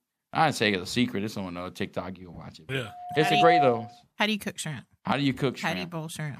I didn't say it's a secret. It's on uh, TikTok. You can watch it. Yeah. It's a great though. How do you cook shrimp? How do you cook shrimp? How do you boil shrimp?